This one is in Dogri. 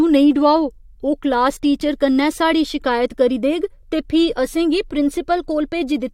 नेईं डोआओ। ओह् क्लास टीचर कन्नै साढ़ी शिकायत करी देग ते फ्ही असें गी प्रिंसिपल कोल भेजी